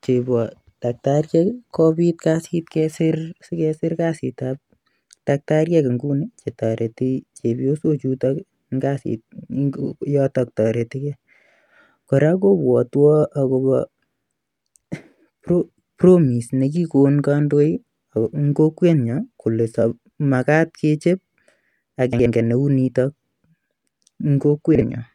chebo dakitariek kobit kasit sikesir kasitab dakitariek nguni chetoreti chepyosochutok yotok toretikei kora kobwotwo akobo promise nekikon kandoik eng' kokwetnyo kole makat kechep agenge neu noto ing' kokwetyo